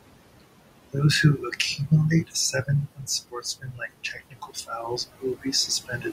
Those who accumulate seven unsportsmanlike technical fouls will be suspended